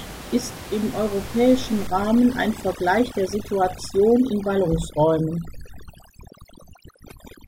ist im europäischen Rahmen ein Vergleich der Situation in Ballungsräumen.